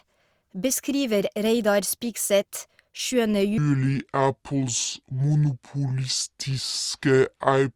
beskriver Reidar Spigseth 7. juli Apples monopolistiske